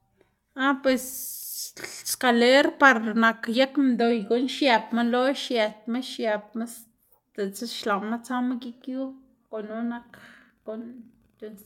Ah pues xkaler par nak yag ndoy guꞌn xiëpma lo, xiëtma, xiëpma diꞌtse xlaꞌnma tsama gik yu gunu nak guꞌn